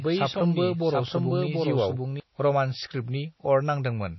बै समनि साफ्रोमबो बरसुबुंनि जिउआव रमान स्क्रिप्टनि अर नांदोंमोन